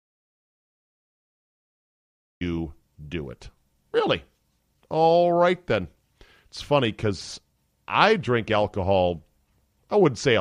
you do it. Really? All right, then. It's funny because I drink alcohol, I wouldn't say a